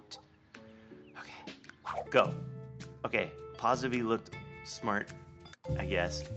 Okay. Go. Okay. Positively looked smart, I guess.